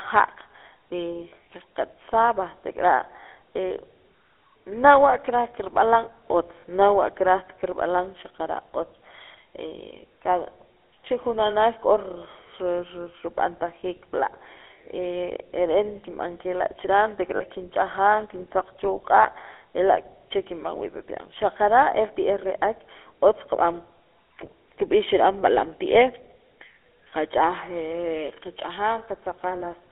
jaaq ka qak'atsaaj va tikara ' nawa' kiraj kirb'alal otz' nawa' karajtaaj kirb'alaan xaqara' otz' cada e chijunanaal k'or riri rib'antajiik b'la' e reen kinb'an kela chan tekara' kin ch'ajaan kin tzaaq chuq'a' ela che kin b'anwii b'iik reen xaqara' el tieej re ak' otz' kab'an pi kib'iix chiran b'alaam tieej kach'aaj kach'ajan katzakan